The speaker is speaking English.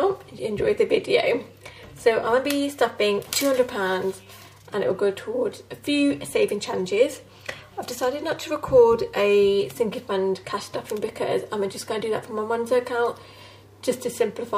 not, enjoy the video. So I'm going to be stuffing £200 and it will go towards a few saving challenges. I've decided not to record a sinking fund cash stuffing because I'm just going to do that from my Monzo account just to simplify